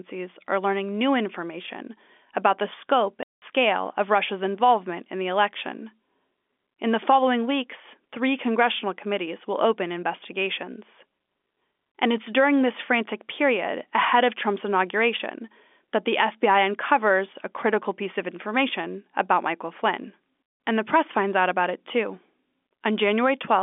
agencies are learning new information about the scope scale of Russia's involvement in the election. In the following weeks, three congressional committees will open investigations. And it's during this frantic period ahead of Trump's inauguration that the FBI uncovers a critical piece of information about Michael Flynn. And the press finds out about it too. On January 12th,